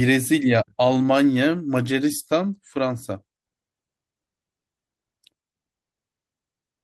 Brezilya, Almanya, Macaristan, Fransa